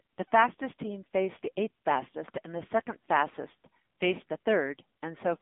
The fastest team faced the eighth-fastest, the second-fastest faced the third, and so